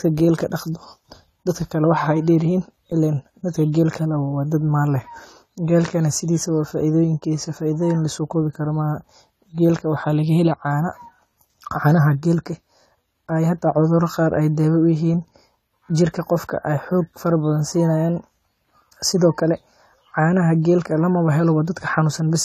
geela dhaqdo dadka kale waxa ay dheeryihiin ileen dadka geela leh waa dad maal leh geelkana sidiisaba faaidoyiinkiisa faaidooyin lasoo koobi karo ma ahan geelka waxaa laga heli caana caanaha geelka ayaa hada cudurada qaar ee daawo uyihiin, jirka qofka ayaa xoog farabadan siinayan sido kale caanaha geelka lamaba helaba dadka xanuunsan besa